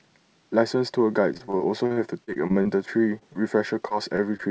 licensed tour Guides will also have to take A mandatory refresher course every three